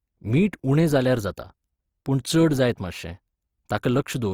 मीठ उणें जाल्यार जाता, पूण चड जायत मातशें. ताका लक्ष